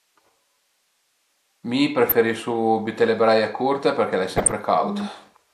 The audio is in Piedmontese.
Mi preferisu büté le braie curte perché l'ai sempre caud